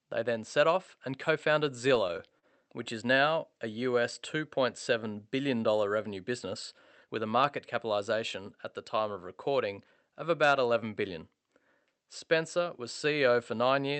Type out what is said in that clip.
they then set off and co founded Zillow, which is now a US $2.7 billion revenue business with a market capitalization at the time of recording of about 11 billion. Spencer was CEO for nine